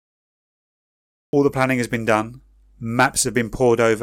Warwickshire. All the planning has been done, maps have been poured over,